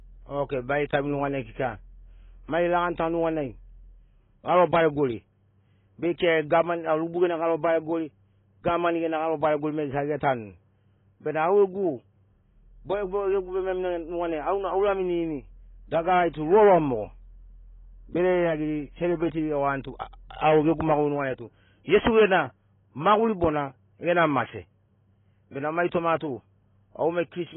Okei mai taim nuḡanai kika mai laḡani ta nuḡanai ḡaro baregori beḡe kiraḡia gavmani o lubu ḡena ḡaro baregori gavman ḡena ḡaro baregori maiḡeri kika ḡetanuni bena auḡegu boḡeboḡe ḡegu vemamina nuḡanai auna auravinirini dagarari tu ruarua moḡo. Verere iaḡiri selebreitiri ḡeḡorani tu auḡegu maḡuri nuḡariai tu iesu ḡena maḡuri bona ḡena mase bena mai toma tu au mai krismes